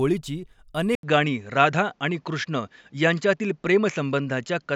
होळीची अनेक गाणी राधा आणि कृष्ण यांच्यातील प्रेम संबंधाच्या